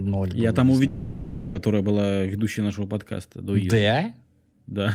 ноль. Я было, там увидел которая была ведущей нашего подкаста до ее. Да? Да.